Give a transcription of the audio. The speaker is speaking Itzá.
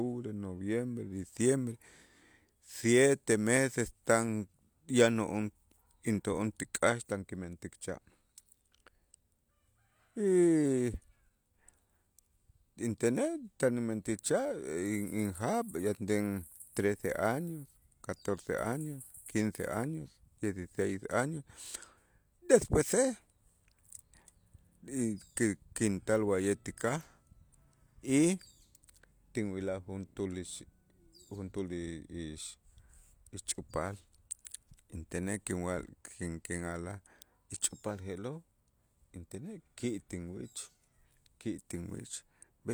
noviembre, diciembre siete meses tan yano'on into'on ti k'aax tan kimentik cha' y intenej tan umentik cha' in- injaab' trece años, catorce años, quince años, dieciseis años, despuese y ki- kintal wa'ye' ti kaj y tinwilaj juntuul ix- juntuul i- ix- ixch'upaal intenej kinwa'lik k'in- k'in a'la' ixch'upaal je'lo' intenej ki' tinwich, ki' tinwich b'el